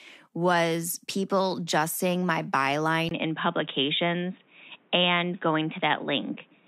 was people just seeing my byline in publications and going to that link.